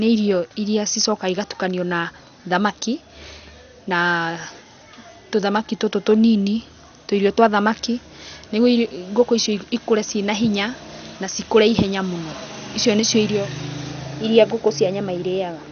nĩ irio iria cicokaga cigatukanio na thamaki na tũthamaki tũtũ tũnini, tũirio twa thamaki, nĩguo ngũkũ icio cikũre ciĩ na hinya na cikũre ihenya mũno, icio nĩcio irio iria ngũkũ cia nyama irĩaga.